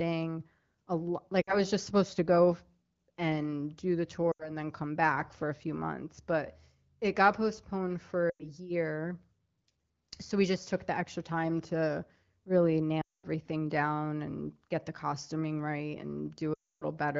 staying a lot. like was just supposed to go and do the tour and then come back for a few months, but it got postponed for year. So we just took the extra time to really nail everything down and get the costuming right and do little better